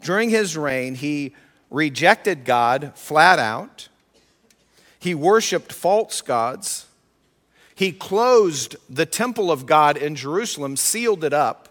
During his reign, he rejected God flat out, he worshiped false gods, he closed the temple of God in Jerusalem, sealed it up,